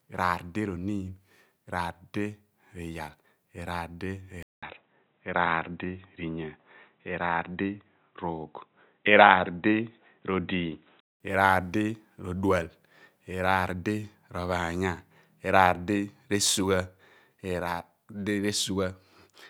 iraar di oniin iraar di r'iyal iraar di r'iraar iraar di r'inya irrar di r 'oogh iraar di r'idingh iraar di r'inya di rodual iraar di rophaanya iraar di r' esugha